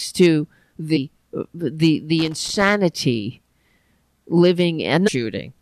to the the the insanity living another shooting